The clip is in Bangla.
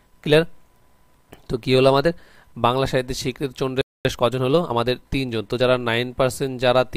ক্লিয়ার তো কী হলো আমাদের বাংলা সাহিত্যে স্বীকৃত চণ্ডীদাস কজন হলো আমাদের তিনজন তো যারা নাইন পার্সেন্ট যারা